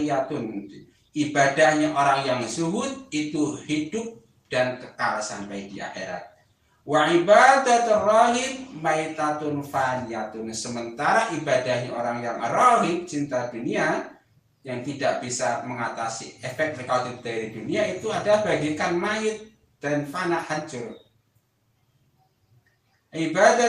baqiyatun ibadahnya orang yang suhud itu hidup dan kekal sampai di akhirat wa ibadatul rahib maitatun faniyatun sementara ibadahnya orang yang rohib cinta dunia yang tidak bisa mengatasi efek negatif dari dunia itu ada bagikan mayit dan fana hancur. Ibadah